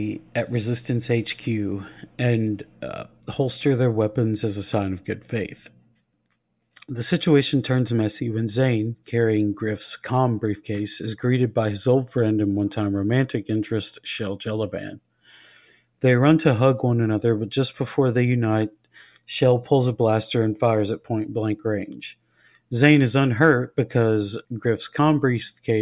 at Resistance HQ and uh, holster their weapons as a sign of good faith. The situation turns messy when Zane, carrying Griff's comm briefcase, is greeted by his old friend and one time romantic interest, Shell Jellivan. They run to hug one another, but just before they unite, Shell pulls a blaster and fires at point blank range. Zane is unhurt because Griff's comm briefcase